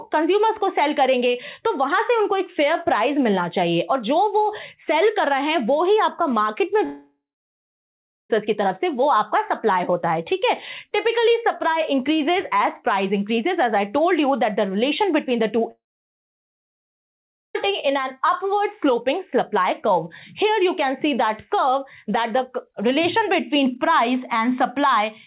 Consumers को cell करेंगे तो वहां से उनको एक फेयर price मिलना चाहिए और जो वो सेल कर रहे हैं वो ही आपका मार्केट में प्रोड्यूसर्स की तरफ से वो आपका सप्लाई होता है ठीक है Typically, supply increases as price increases. As I told you that the relation between the two resulting in an upward sloping supply curve. Here you can see that curve that the relation between price and supply